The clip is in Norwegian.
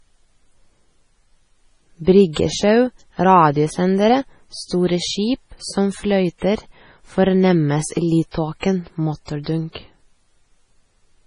Bryggesjau, radiosendere, store skip som fløyter fornemmes i lydtåken, motordunk.